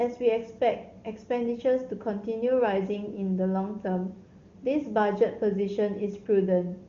as we expect expenditures to continue rising in the long term this budget position is prudent